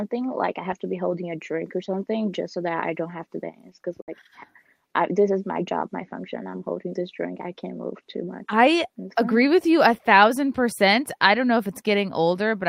something, like I have to be holding a drink or something, just so that I don't have to dance. Cause like I, this is my job, my function. I'm holding this drink. I can't move too much. I agree with you a thousand percent. I don't know if it's getting older, but